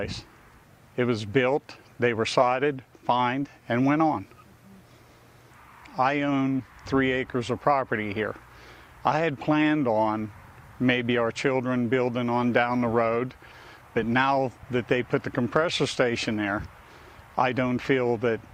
place. It was built, they were cited, and went on. I own three acres of property here. I had planned on maybe our children building on down the road, but now that they put the compressor station there, I don't feel that